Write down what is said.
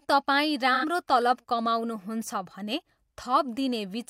तपाईँ राम्रो तलब कमाउनुहुन्छ भने, थप दिने